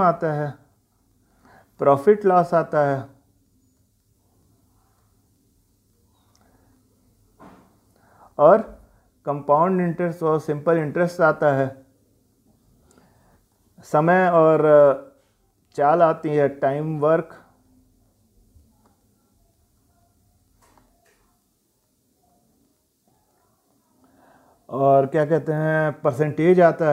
आता है profit loss आता है और कंपाउंड इंटरेस्ट और सिंपल इंटरेस्ट आता है समय और चाल आती है टाइम वर्क और क्या कहते हैं परसेंटेज आता